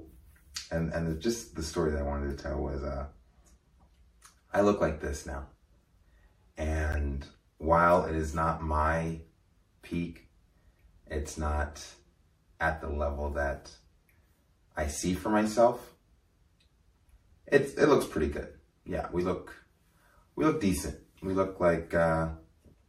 and and just the story that I wanted to tell was uh, I look like this now, and while it is not my peak, it's not at the level that I see for myself, it it looks pretty good. Yeah, we look, we look decent. We look like, uh,